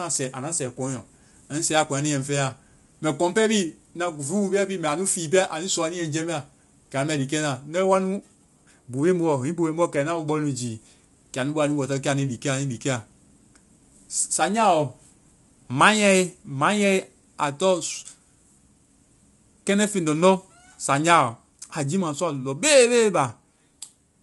anda sɛ-anda sɛ kɔnŋɛɔ. Anu sɛa kɔnŋɛɔ anu yɛ ŋ fɛya. Mɛ kɔnŋ pɛ bi, mɛ voowoo pɛ bi mɛ a nu fii pɛ, anu sɔ anui yɛ ŋ jɛmɛa. Kɛ anu bɛ liikɛ na. Ndɔ woanu, bu be ŋ boɔ. Hiŋi bo bɛ ŋ boɔ, kɛ na wo bɔnu jii. Kɛ anu bɔnu i wɔsɛ kɛa, anui liikɛa, anui liikɛa saŋjaɔ. Manyae-manyae a tɔŋ kɛndɛ feŋ lɔŋdɔ saŋjaɔ a jiimasɔa lɔbebe ba.